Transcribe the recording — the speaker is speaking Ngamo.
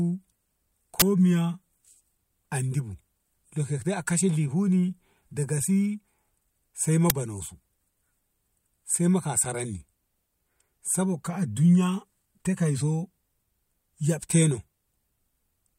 ko miya andi bu loke ka kashe lihu ni daga si sai ma bano su sai ma kan saran ni sabog ka a duniya te kai so yab teno